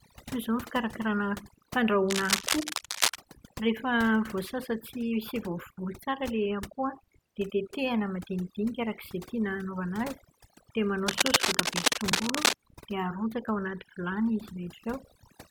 Toy izao ny fikarakarana fandrahoina akoho. Rehefa voasasa tsy sy voavolo tsara ilay akoho an, dia tetehina madinidinika araka izay tiana hanaovana azy. Dia manao saosy voatabia sy tongolo dia arotsaka ao anaty vilany izy rehetra ireo.